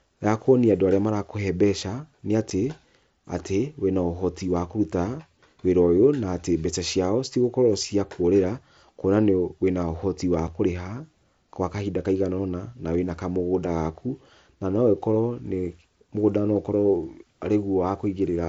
ya kũonia andũ arĩa makumahe mbeca nĩatĩ atĩ wíĩana ohoti wa kũruta wĩra ũyũ na atĩ mbeca ciao citigũkorwo cia kũrĩra kwona wĩna ũhoti wa kũrĩha gwa kahinda kaigana ũna na wĩna kamũgũnda gaku na noĩkorwo nĩ, mũgũnda noĩkorwe wa kũigĩrĩra